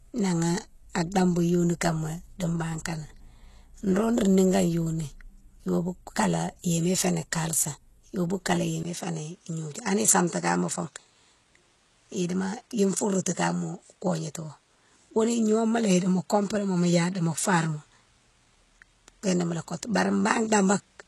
nagha a dambou yofonikama di banne kanan, nro ro nigane yoni, yo boukalé yomé féni kalsa, yo boukalé yomé féni gnodiou, ali santi kama fo idimo, younne fou routoukama kognatiwo, ghounne gnoma lé dimo compléma mo ya dimo farma béné younne kotou. Bari bane dambake